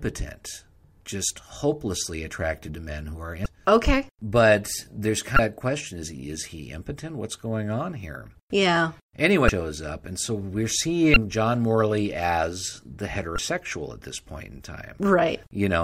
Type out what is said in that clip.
impotent. Just hopelessly attracted to men who are Okay. But there's kind that question is he is he impotent? What's going on here? Yeah. Anyway, shows up, and so we're seeing John Morley as the heterosexual at this point in time. Right. You know,